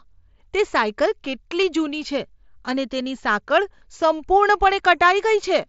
તે સાયકલ કેટલી જૂની છે અને તેની સાંકળ સંપૂર્ણપણે કટાઈ ગઈ છે.